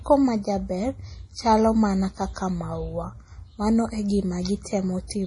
majaber chalo mana kaka maua, mano e gima gitemo timo